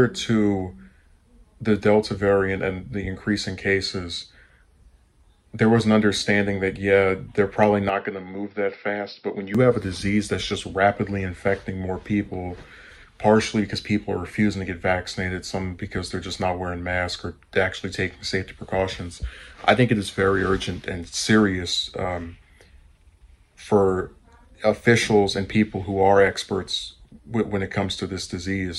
to the Delta variant and the increase in cases, there was an understanding that yeah, they're probably not going to move that fast. But when you have a disease that's just rapidly infecting more people, partially because people are refusing to get vaccinated, some because they're just not wearing masks or actually taking safety precautions. I think it is very urgent and serious um, for officials and people who are experts w- when it comes to this disease